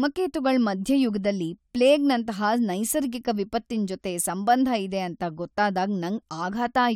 ಧೂಮಕೇತುಗಳ್ ಮಧ್ಯಯುಗದಲ್ ಪ್ಲೇಗ್ ನಂತಹ ನೈಸರ್ಗಿಕ ವಿಪತ್ತಿನ್ ಜೊತೆ ಸಂಬಂಧ ಇದೆ ಅಂತ ಗೊತ್ತಾದಾಗ್ ನಂಗ್ ಆಘಾತ